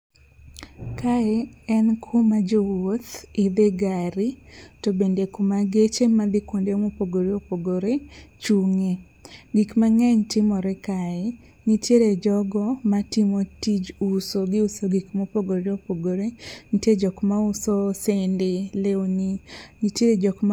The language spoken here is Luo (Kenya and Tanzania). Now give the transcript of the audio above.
Kae en kuma jowuoth idhe gari to bende kuma geche madhi kuma opogore opogore chung'e. Gikmang'eny timore kae, nitiere jogo matimo tij uso, giuso gik mopogore opogore nitie jokma uso sende lewni, nitiere jokmauso